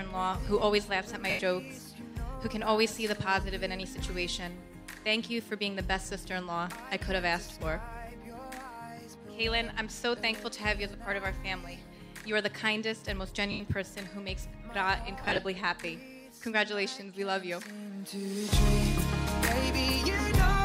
in law who always laughs at my jokes, who can always see the positive in any situation. Thank you for being the best sister in law I could have asked for. Cailin, I'm so thankful to have you as a part of our family. You are the kindest and most genuine person who makes Ra incredibly happy. Congratulations, we love you. Cailin